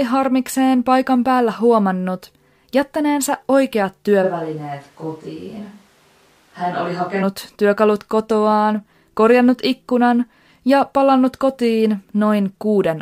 harmikseen paikan päällä huomannut jättäneensä oikeat työvälineet kotiin. Hän oli hakenut työkalut kotoaan, korjannut ikkunan ja palannut kotiin noin kuuden